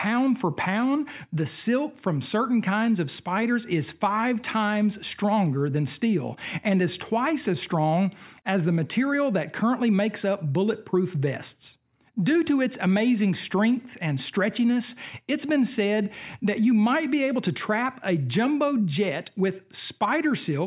pound for pound, the silk from certain kinds of spiders is five times stronger than steel and is twice as strong as the material that currently makes up bulletproof vests. Due to its amazing strength and stretchiness, it's been said that you might be able to trap a jumbo jet with spider silk